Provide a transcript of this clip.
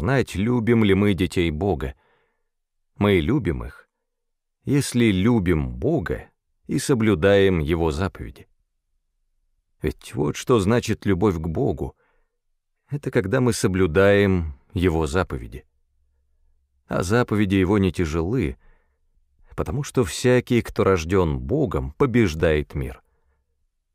узнать, любим ли мы детей Бога. Мы любим их, если любим Бога и соблюдаем Его заповеди. Ведь вот что значит любовь к Богу. Это когда мы соблюдаем Его заповеди. А заповеди Его не тяжелы, потому что всякий, кто рожден Богом, побеждает мир.